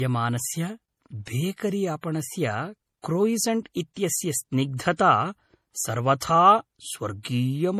विद्यमानस्य बेकरीआपणस्य क्रोयिसन्ट् इत्यस्य स्निग्धता सर्वथा स्वर्गीयमानन्दं